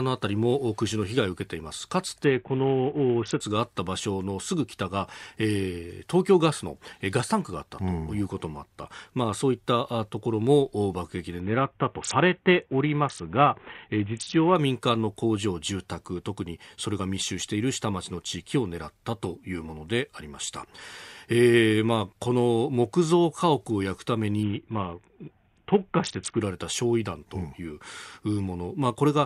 の辺りも空襲の被害を受けていますかつてこの施設があった場所のすぐ北が、えー、東京ガスのガスタンクがあったということもあった、うん、まあ、そういったところも爆撃で狙ったとされておりますが、えー、実情は民間の工場住宅特にそれが密集している下町の地域を狙ったというものでありました、えーまあ、この木造家屋を焼くために、まあ特化して作られた焼夷弾というもの、うん、まあ、これが